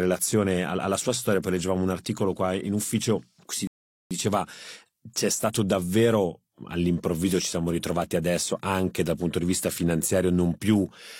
relazione alla sua storia, poi leggevamo un articolo qua in ufficio, si diceva c'è stato davvero all'improvviso ci siamo ritrovati adesso anche dal punto di vista finanziario non più